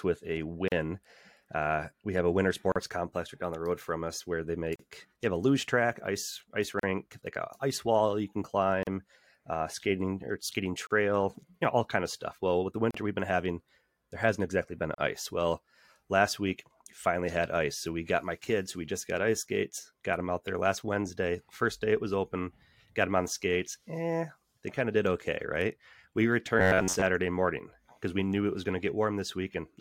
with a win. Uh, we have a winter sports complex right down the road from us where they make they have a luge track, ice ice rink, like a ice wall you can climb, uh, skating or skating trail, you know, all kind of stuff. Well, with the winter we've been having, there hasn't exactly been ice. Well, last week finally had ice, so we got my kids. We just got ice skates, got them out there last Wednesday. First day it was open, got them on the skates. Eh, they kind of did okay, right? We returned on Saturday morning because we knew it was going to get warm this week and